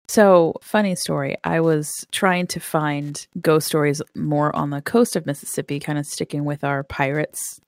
So, funny story. I was trying to find ghost stories more on the coast of Mississippi, kind of sticking with our pirates